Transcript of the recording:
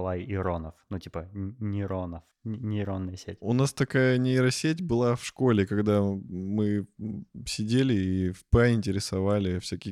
Иронов. Ну, типа нейронов, нейронная сеть. У нас такая нейросеть была в школе, когда мы сидели и в всякие